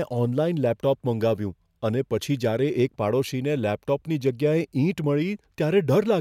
online laptop મંગાવ્યું અને પછી જ્યારે એક પાડોશીને લેપટોપની જગ્યાએ ઈંટ મળી, ત્યારે ડર